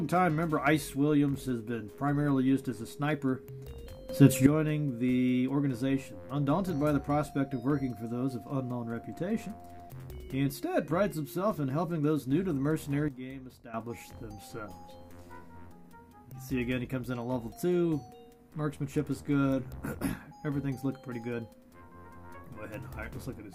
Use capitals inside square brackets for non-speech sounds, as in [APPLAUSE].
time member Ice Williams has been primarily used as a sniper since joining the organization. Undaunted by the prospect of working for those of unknown reputation, he instead prides himself in helping those new to the mercenary game establish themselves. You see again, he comes in at level 2. Marksmanship is good. [CLEARS THROAT] Everything's looking pretty good go ahead and hire. Let's look at his